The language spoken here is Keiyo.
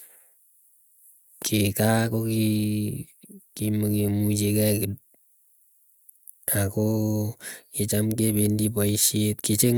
kigaa kokimekemuchikei kido akoo kicham kependi poiyet kicheng'e